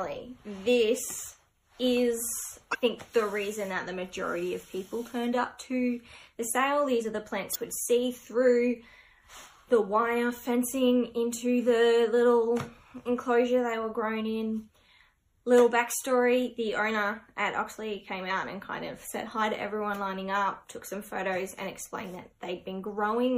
this is, think, the reason that the majority of people turned up to the sale. These are the plants could see through the wire fencing into the little enclosure they were grown in. Little backstory, the owner at Oxley came out and kind of said hi to everyone lining up, took some photos and explained that they'd been growing